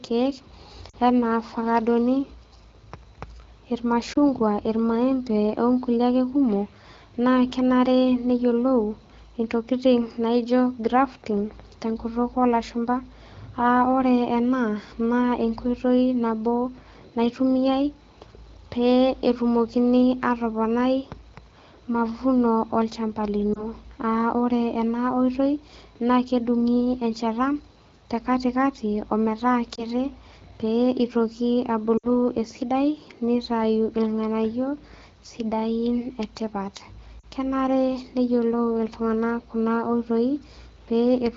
nkeek enaa fakadoni, irmashung'wa, irmaembe oo kulie ake kumok naa kenare neyiolou intokitin naijo grafting te nkutuk oo lashumba, aa ore ena naa enkoitoi nabo naitumiai pee etumokini aatoponai mavuno olchamba lino. Aa ore ena oitoi naa kedung'i enchata te katikati metaa kiti pee itoki abulu esidai nitayu irng'anayio sidain e tipat. Kenare neyiolou iltung'anak kuna oitoi